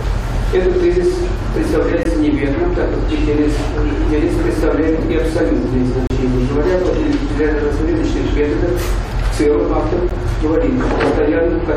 Этот тезис представляется неверным, так как интерес, интерес представляет и абсолютные значения. Говоря об разрядочных методах, в целом автор говорит о постоянном